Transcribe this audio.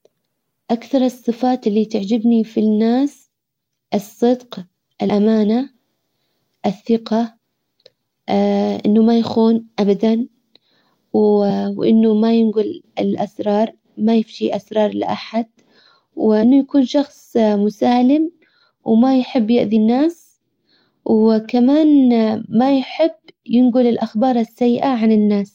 اكثر الصفات اللي تعجبني في الناس الصدق الامانة الثقة انه ما يخون ابدا وانه ما ينجل الاسرار ما يفشي اسرار لاحد وانه يكون شخص مسالم وما يحب يأذي الناس. وكمان ما يحب ينقل الاخبار السيئة عن الناس.